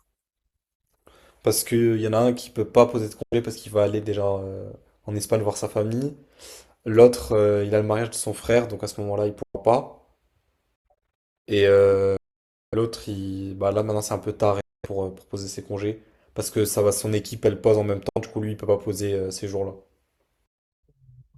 Parce qu'il y en a un qui peut pas poser de congé parce qu'il va aller déjà euh, en Espagne voir sa famille. L'autre, euh, il a le mariage de son frère, donc à ce moment-là, il pourra pas. Et euh, l'autre, il... bah là maintenant, c'est un peu tard pour, euh, pour poser ses congés. Parce que ça va, son équipe, elle pose en même temps, du coup, lui, il peut pas poser euh, ces jours-là.